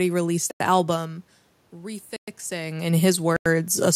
released album refixing, in his words, a song